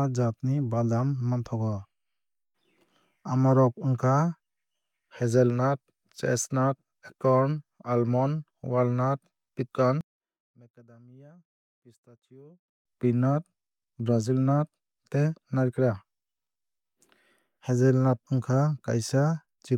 jaat ni badam manthogo. Amo rok wngkha hazelnut chestnut acorn almond walnut pecan macadamia pistachio peanut brazil nut tei narikra. Hazelnut wngkha kaisa